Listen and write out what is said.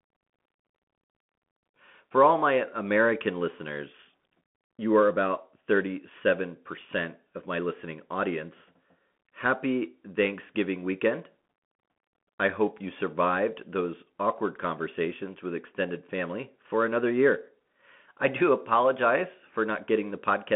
For all my American listeners, you are about 37% of my listening audience. Happy Thanksgiving weekend. I hope you survived those awkward conversations with extended family for another year. I do apologize for not getting the podcast